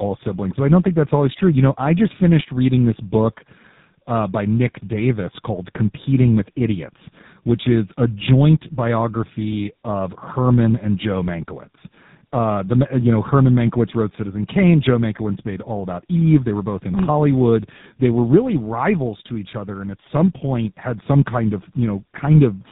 all siblings, but I don't think that's always true. You know, I just finished reading this book uh, by Nick Davis called Competing with Idiots, which is a joint biography of Herman and Joe Mankiewicz. Uh, the you know Herman Mankiewicz wrote Citizen Kane, Joe Mankiewicz made All About Eve. They were both in hmm. Hollywood. They were really rivals to each other, and at some point had some kind of you know kind of